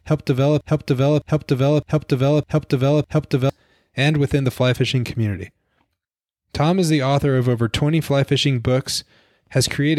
helped develop and within the fly fishing community. Tom is the author of over 20 fly fishing books has created